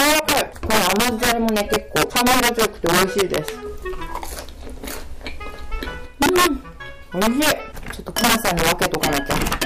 らかい。この甘酢だれもね、結構酸味が強くて美味しいです。うんおいしいちょっとクマさんに分けとかなきゃ